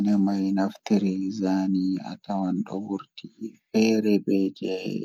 wondi ɗum tawde, e jeyɗi hay